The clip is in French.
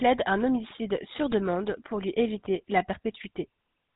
plaide un homicide sur demande pour lui éviter la perpétuité.